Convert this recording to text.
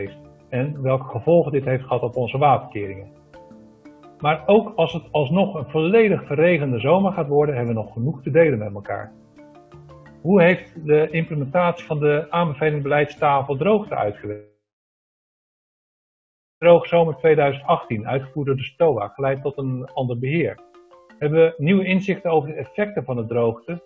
en welke gevolgen dit heeft gehad op onze waterkeringen. Maar ook als het alsnog een volledig verregende zomer gaat worden, hebben we nog genoeg te delen met elkaar. Hoe heeft de implementatie van de aanbeveling beleidstafel droogte uitgewerkt? zomer 2018 uitgevoerd door de STOA geleid tot een ander beheer? Hebben we nieuwe inzichten over de effecten van de droogte